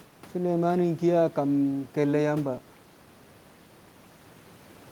Suleimanu nkiye a kam ke̱lle̱ Yamba